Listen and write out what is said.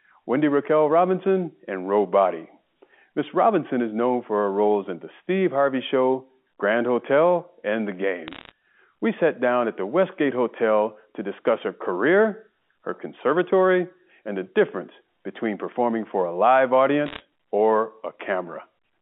Wendy Raquel Robinson and Ro Boddie. Miss Robinson is known for her roles in The Steve Harvey Show, Grand Hotel, and The Game. We sat down at the Westgate Hotel to discuss her career, her conservatory, and the difference between performing for a live audience or a camera.